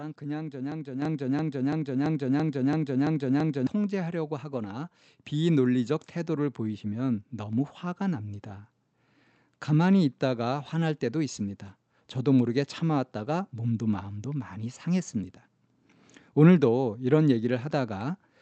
그냥저냥 통제하려고 하거나 비논리적 태도를 보이시면 너무 화가 납니다. 가만히 있다가 화날 때도 있습니다. 저도 모르게 참아왔다가 몸도 마음도 많이 상했습니다. 오늘도 이런 얘기를 하다가